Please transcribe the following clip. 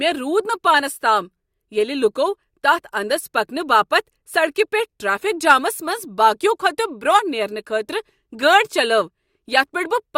مے٘ روٗد نہٕ پانس تام ییلہِ لوٗكو تتھ اندس پكنہٕ باپت سڈكہِ پیٹھ ٹریفِک جامس منٛز باقییو كھوتہٕ برونہہ نیرنہٕ خٲطرٕ گٲڑۍ چلٲو یتھ پیٹھ بہٕ